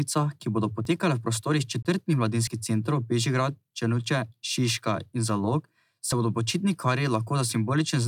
ki bodo potekale v prostorih četrtnih mladinskih centrov Bežigrad, Črnuče, Šiška in Zalog, se bodo počitnikarji lahko za simboličen